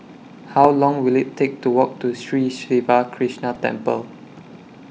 How Long Will IT Take to Walk to Sri Siva Krishna Temple